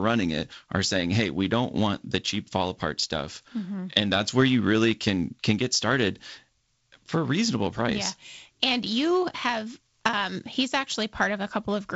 running it are saying hey we don't want the cheap fall apart stuff mm-hmm. and that's where you really can can get started for a reasonable price yeah. and you have um, he's actually part of a couple of